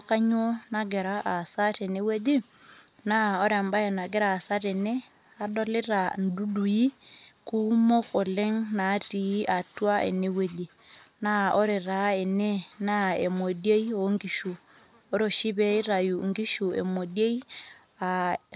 kanyoo nagira aasa teene wueji, naa oore embaye nagira aasa teene, kadolita in'dudui kuumok oleng natii atua eene wueji. Naa oore taa eene naa emojioi onkishui. Oore oshi teneitau inkishu emojioi aa